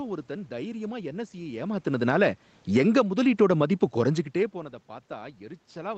ஒருத்தன் தைரியமா என்எஸ்ஈ ய ஏமாத்துனதுனால எங்க முதலீட்டோட மதிப்பு குறைஞ்சுகிட்டே போனதை பாத்தா எரிச்சலா